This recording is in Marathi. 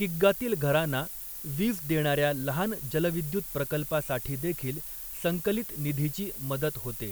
किग्गातील घरांना वीज देणाऱ्या लहान जलविद्युत प्रकल्पासाठीदेखील संकलित निधीची मदत होते.